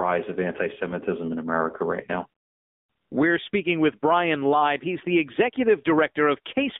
rise of anti-semitism in america right now we're speaking with Bryan Leib. He's the executive director of CasePac,